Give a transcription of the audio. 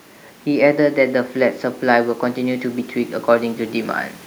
he added that the flat supply will continue to be tweaked according to demand